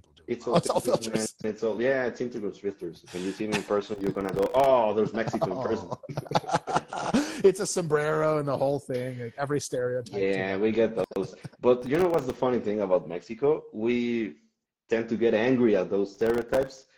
doing it's well. All it's all filters. Man. It's all, yeah, it's integral filters. When you see me in person, you're going to go, oh, there's Mexican oh. person. it's a sombrero and the whole thing, like every stereotype. Yeah, we get those. but you know what's the funny thing about Mexico? We tend to get angry at those stereotypes